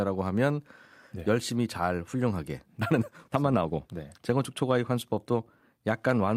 거냐라고 하면 네. 열심히 잘 훌륭하게 라는 답만 나오고 네. 재건축 초과익 환수법도 약간